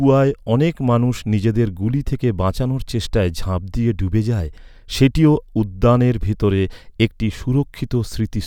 কুয়ায় অনেক মানুষ নিজেদের গুলি থেকে বাঁচানোর চেষ্টায় ঝাঁপ দিয়ে ডুবে যায়, সেটিও উদ্যানের ভিতরে একটি সুরক্ষিত স্মৃতিস্তম্ভ।